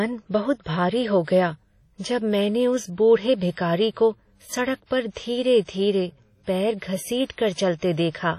मन बहुत भारी हो गया जब मैंने उस बूढ़े भिखारी को सड़क पर धीरे धीरे पैर घसीट कर चलते देखा।